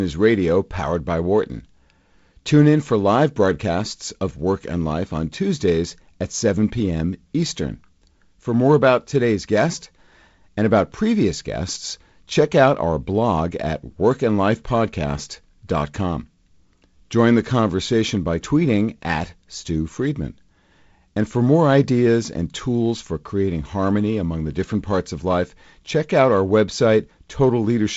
Radio, powered by Wharton. Tune in for live broadcasts of Work and Life on Tuesdays at 7 p.m. Eastern. For more about today's guest and about previous guests, check out our blog at workandlifepodcast.com. Join the conversation by tweeting at Stew Friedman. And for more ideas and tools for creating harmony among the different parts of life, check out our website,